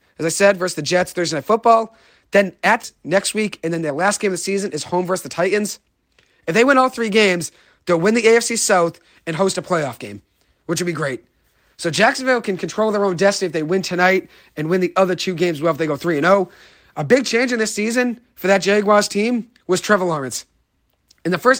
as I said, versus the Jets Thursday Night Football, then at the next week, and then their last game of the season is home versus the Titans. If they win all three games, they'll win the AFC South and host a playoff game, which would be great. So Jacksonville can control their own destiny if they win tonight and win the other two games well if they go 3 and 0. A big change in this season for that Jaguars team was Trevor Lawrence. In the first